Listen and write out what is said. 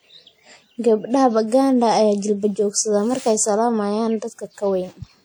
Gabdhaha Baganda ayaa jilba joogsadaa maarkay salaamayan dadka ka weyn.